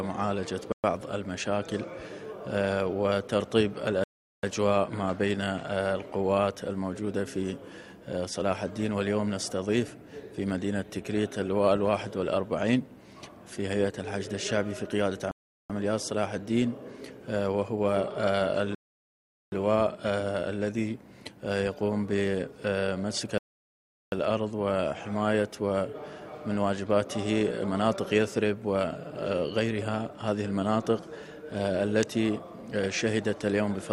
معالجة بعض المشاكل آه، وترطيب الأجواء ما بين آه، القوات الموجودة في آه، صلاح الدين واليوم نستضيف في مدينة تكريت اللواء الواحد والأربعين في هيئة الحشد الشعبي في قيادة عمليات صلاح الدين وهو اللواء الذي يقوم بمسك الأرض وحماية ومن واجباته مناطق يثرب وغيرها هذه المناطق التي شهدت اليوم بفضل